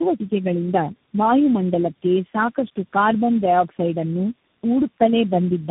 ಚಟುವಟಿಕೆಗಳಿಂದ ವಾಯುಮಂಡಲಕ್ಕೆ ಸಾಕಷ್ಟು ಕಾರ್ಬನ್ ಡೈಆಕ್ಸೈಡನ್ನು ಊಡುತ್ತಲೇ ಬಂದಿದ್ದಾನೆ